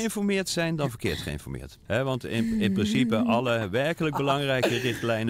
geïnformeerd zijn dan verkeerd geïnformeerd. He, want in, in principe alle werkelijk belangrijke richtlijnen